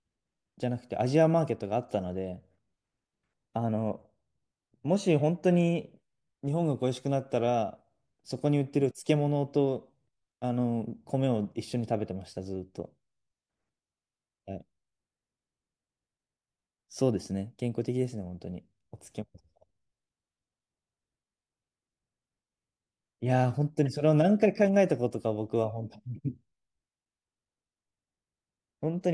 じゃなくてアジアマーケットがあったので、あの、もし本当に日本が恋しくなったら、そこに売ってる漬物と、あの、米を一緒に食べてました、ずっと。はい、そうですね。健康的ですね、本当に。お漬物。いやー、本当にそれを何回考えたことか、僕は本当に。本当